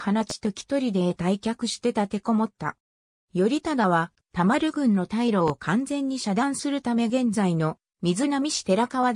放ち時取りで退却して立てこもった。頼忠は、田丸軍の退路を完全に遮断するため現在の水波市寺川